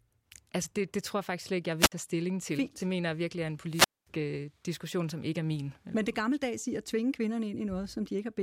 Altså det, det tror jeg faktisk slet ikke, jeg tage stilling til. Fint. Det mener jeg virkelig er en politisk øh, diskussion, som ikke er min. Men det gammeldags i at tvinge kvinderne ind i noget, som de ikke har